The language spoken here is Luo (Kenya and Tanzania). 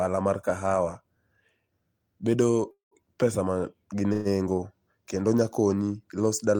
ohala mar kahawa bedo pesa man gi nengo kendo nyakonyi ilos